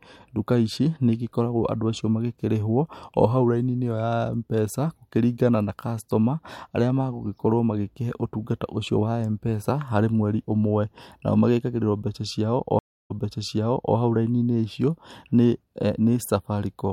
nduka ici nĩigĩkoragwo andũ acio magĩkĩrĩhwo o hau raini-inĩ ya mbeca kũringana na customer arĩa magũkorwo makĩheo ũtungata ũcio wa M-PESA harĩ mweri ũmwe nao magĩkagĩrĩrwo mbeca ciao ohau raini-ini ĩyo ni Safaricom.